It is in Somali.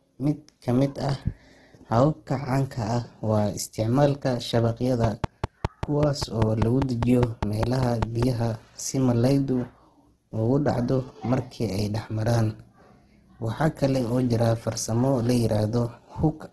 Mid ka mid ah hababka caanka ah waa isticmaalka shabaqyada, kuwaas oo lagu dejiyo meelaha biyaha si malaydu ugu dhacdo marka ay dhex maraan. Waxa kale oo jira farsamo la yiraahdo hook